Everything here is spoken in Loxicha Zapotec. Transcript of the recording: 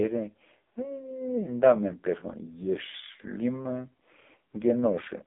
re gabmen jwa'n yex lima nkenuxa.